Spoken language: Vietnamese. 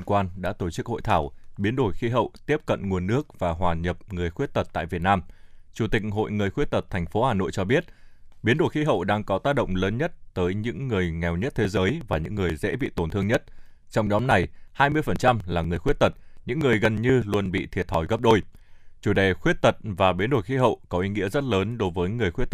quan đã tổ chức hội thảo Biến đổi khí hậu, tiếp cận nguồn nước và hòa nhập người khuyết tật tại Việt Nam. Chủ tịch Hội Người Khuyết Tật thành phố Hà Nội cho biết, Biến đổi khí hậu đang có tác động lớn nhất tới những người nghèo nhất thế giới và những người dễ bị tổn thương nhất. Trong nhóm này, 20% là người khuyết tật, những người gần như luôn bị thiệt thòi gấp đôi. Chủ đề khuyết tật và biến đổi khí hậu có ý nghĩa rất lớn đối với người khuyết